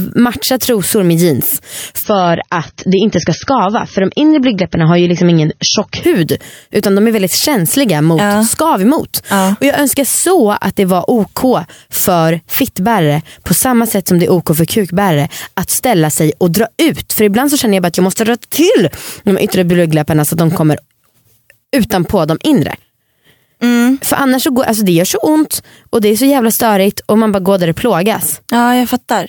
matcha trosor med jeans för att det inte ska skava. För de inre blygdläpparna har ju liksom ingen tjock hud utan de är väldigt känsliga mot ja. skav emot. Ja. Och jag önskar så att det var OK för fittbärare på samma sätt som det är OK för kukbärare att ställa sig och dra ut. För ibland så känner jag att jag måste dra till de yttre blygdläpparna så att de kommer utanpå de inre. Mm. För annars så går, alltså det gör så ont och det är så jävla störigt och man bara går där och plågas. Ja jag fattar.